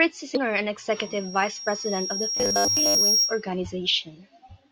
Fritz is and Executive Vice President of the Philadelphia Wings organization.